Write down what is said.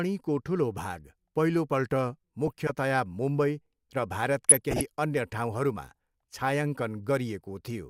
ठुलो भाग पहिलोपल्ट मुख्यतया मुम्बई र भारतका केही अन्य ठाउँहरूमा छायाङ्कन गरिएको थियो।